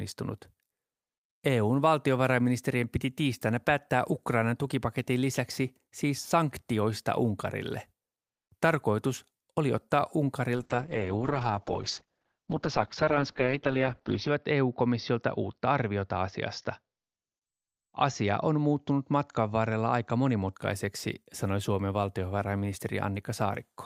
onnistunut. EUn valtiovarainministerien piti tiistaina päättää Ukrainan tukipaketin lisäksi siis sanktioista Unkarille. Tarkoitus oli ottaa Unkarilta EU-rahaa pois, mutta Saksa, Ranska ja Italia pyysivät EU-komissiolta uutta arviota asiasta. Asia on muuttunut matkan varrella aika monimutkaiseksi, sanoi Suomen valtiovarainministeri Annika Saarikko.